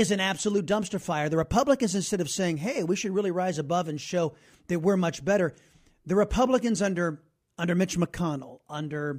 is an absolute dumpster fire. The Republicans, instead of saying, "Hey, we should really rise above and show that we're much better," the Republicans under under Mitch McConnell, under